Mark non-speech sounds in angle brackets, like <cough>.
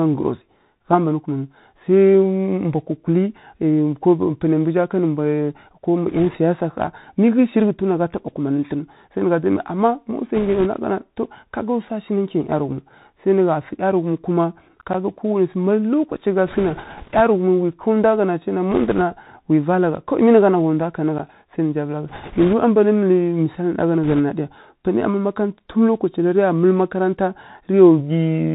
ma nggǝro zǝ, gha mban kumanǝw sai mbwa kukulǝ <unintelligible> ˈyan siyasa ƙh mi ghǝi shirǝ ghǝtǝnǝw na gha taɓa kuma nǝ thlǝnǝw <unintelligible> ma swa nggyi ya nǝya nwa gha na ká ga swa shi na nggyangǝ ˈyarǝghumǝw, sai nǝ gha fǝ ˈyarǝghum kuma ka ga kowanai swi ma lokaci za sǝghǝ na ˈyarǝghumi rǝ kaw ndwa gha nai vala gha mi nǝ gha na wa ndwa kan gha <unintelligible> tun lokaca rǝ ya mǝlǝ makaranta